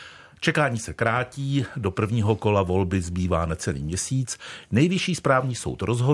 Čekání se krátí, do prvního kola volby zbývá necelý měsíc. Nejvyšší správní soud rozhodl,